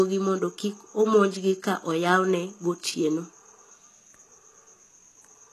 guogi mondo kik omonjgi ka oyawne gotieno.